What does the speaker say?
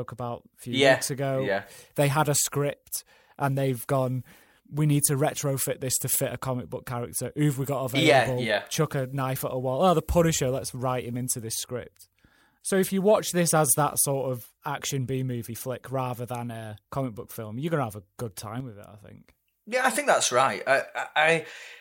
about a few yeah. weeks ago. Yeah. They had a script and they've gone, we need to retrofit this to fit a comic book character. Who've we got available? Yeah, yeah. Chuck a knife at a wall. Oh, the Punisher, let's write him into this script. So if you watch this as that sort of action B movie flick rather than a comic book film, you're going to have a good time with it, I think. Yeah, I think that's right. I,